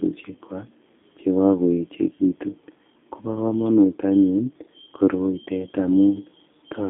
betushek chekokoechekitun bokomonut anyun koroitet amun